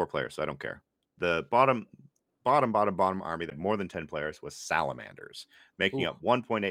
players, so I don't care. The bottom bottom, bottom, bottom army had more than 10 players was Salamanders, making Ooh. up 1.8%